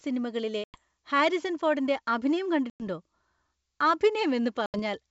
സിനിമകളിലെ ഹാരിസൺ ഫോർഡിൻ്റെ അഭിനയം കണ്ടിട്ടുണ്ടോ? അഭിനയം എന്ന് പറഞ്ഞാൽ